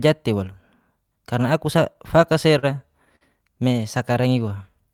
ja tei waluk karna aku sa fakasa ira me sakarang iwa